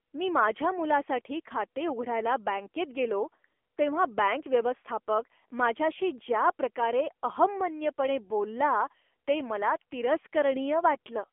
मी माझ्या मुलासाठी खाते उघडायला बँकेत गेलो तेव्हा बँक व्यवस्थापक माझ्याशी ज्याप्रकारे अहंमन्यपणे बोलला ते मला तिरस्करणीय वाटलं.